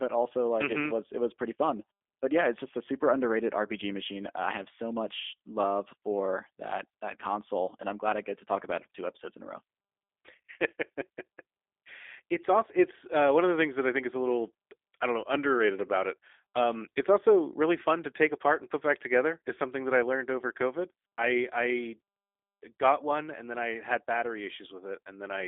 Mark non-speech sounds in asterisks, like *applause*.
but also like mm-hmm. it was it was pretty fun. But yeah, it's just a super underrated RPG machine. I have so much love for that that console, and I'm glad I get to talk about it two episodes in a row. *laughs* it's also it's uh, one of the things that I think is a little I don't know underrated about it. Um, it's also really fun to take apart and put back together. Is something that I learned over COVID. I I got one and then I had battery issues with it and then I